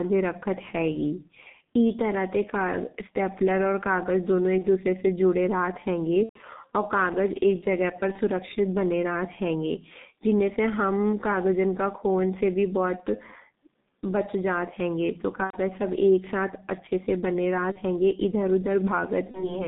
बांधे रखत हैगी। ई तरह ते स्टेपलर और कागज़ दोनों एक दूसरे से जुड़े रहत हेन्गे। और कागज़ एक जगह पे सुरक्षित बने रहत हेन्गे। जिन में से हम कागज़न का ख़ोन से भी बहुत बच जात हेन्गे। तो कागज़ सब एक साथ अच्छे से बने रहत हेन्गे। इधर उधर भगत